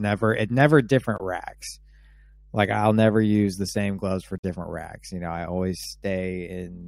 never, it never different racks. Like I'll never use the same gloves for different racks. You know, I always stay in,